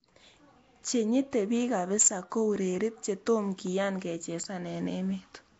che nyite bik kabisa ko urerit ne tomo kian kechezan eng emet